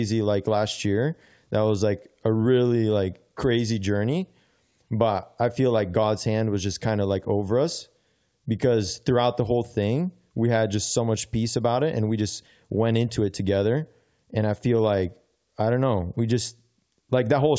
like last year that was like a really like crazy journey. But I feel like God's hand was just kind of like over us because throughout the whole thing, we had just so much peace about it and we just went into it together. And I feel like, I don't know, we just like that whole